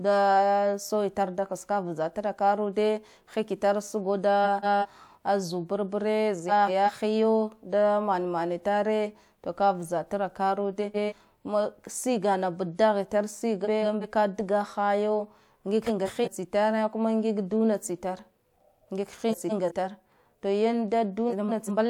da so yitare da kskava vtsa tra karude fiki tare sugo da zu burbure zai ya hiyo da mana yitare, to ka vtstra karu de kuma sigana bdahitare siganbe ka duga hayo ngiga hinka tsitare kumangiga duna tsitare, ngig hinga tsitare to yan dad duna tsa mble